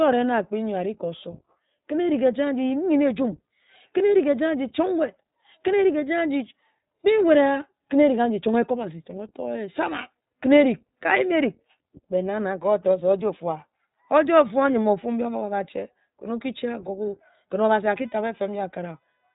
orie na akpi nji yor ari ka osor. Kǝn erig eja a-nji yim nyen-e-ejum, kǝn erig eja a-nji chong nwut, kpi nwut ehye, kǝn erig a-nji chong ekwa-basi che Obasi se sama. Kǝn erig eja ka yim erig kpe nan-nan ojor-ofu, oyem nong ofu-obak oba chie kǝn ochie goge-o, kǝn Obasi aki ta-be ehfib nji akara-o,